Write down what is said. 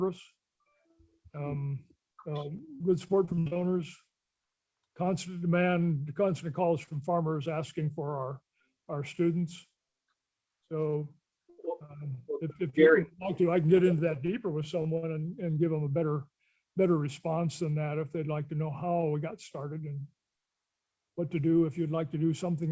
um, um, good support from donors, constant demand, constant calls from farmers asking for our our students. So well, if, if Gary, you want to, I can get into that deeper with someone and, and give them a better better response than that if they'd like to know how we got started and what to do if you'd like to do something